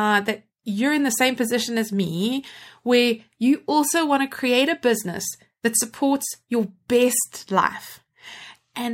now, that you're in the same position as me, where you also want to create a business that supports your best life, and